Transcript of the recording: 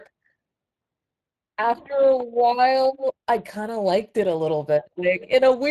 After a while, I kind of liked it a little bit, like in a weird